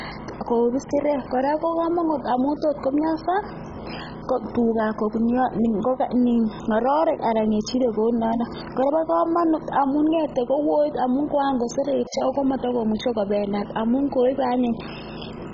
kou isirek. Kora kobo komunt amun tot komyoso icheget . Kora kobo komonut amun nget koet ak koseretyo ago komotokomuche kobendat amun koibe anyun